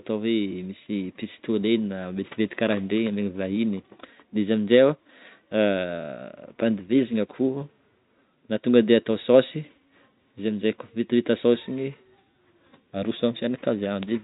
atao hoe misy pistolet-ny na metimety karaha an'iregny amena vahiny. De izy amin'jay, ampandivezigny akoho na tonga de atao saosy, izy amin'jay kaofa vitavita saosy igny aroso amin'ny fianakaviagna de